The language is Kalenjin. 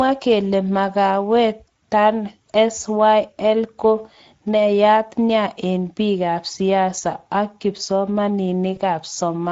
kele Makawet tan SYL ko nayat nia ak bik kap siasa ak kipsomaninik kap